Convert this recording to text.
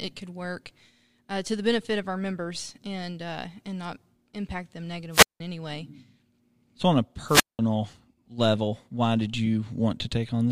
it could work uh, to the benefit of our members and, uh, and not impact them negatively any way. So, on a personal level, why did you want to take on